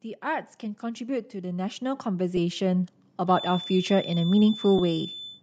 the arts can contribute to the national conversation about our future in a meaningful way